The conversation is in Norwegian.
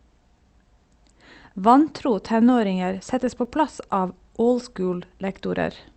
Vantro tenåringer settes på plass av old school- lektorer.